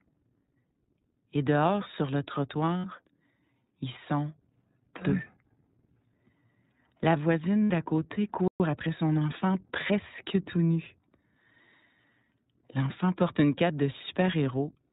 Et dehors, sur le trottoir, ils sont deux. La voisine d'à côté court après son enfant presque tout nu. L'enfant porte une cape de super-héros